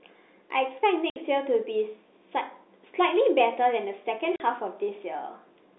I expect next year to be slightly better than the second half of this year